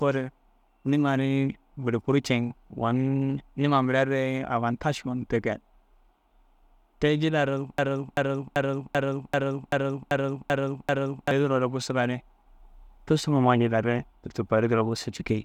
re niĩma ri buru kuru ceŋ. Ogon niĩma mire re avantaš hun te ke. Te jillar duro busugare cussu huma jillar re tûrtu paris duro busii cikii.